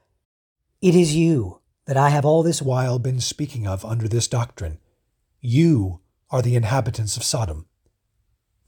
It is you that I have all this while been speaking of under this doctrine. You are the inhabitants of Sodom.